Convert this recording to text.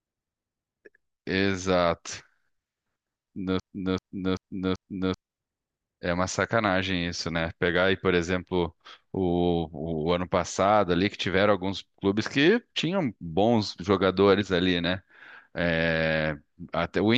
exato. Nos É uma sacanagem isso, né? Pegar aí, por exemplo, o, o ano passado ali, que tiveram alguns clubes que tinham bons jogadores ali, né? É, até o